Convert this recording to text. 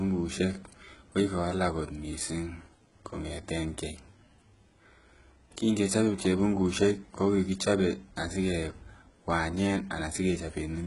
chepungushek ko kikowalak kot missing kongeten Keny, kin kechope chepungushek ko kikichope asikekwanyen anan sikechopen